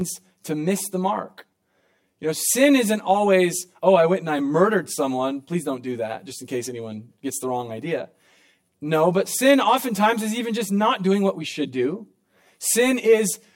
means to miss the mark. You know, sin isn't always, oh, I went and I murdered someone. Please don't do that, just in case anyone gets the wrong idea. No, but sin oftentimes is even just not doing what we should do. Sin is